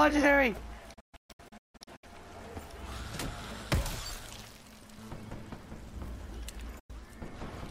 legendary!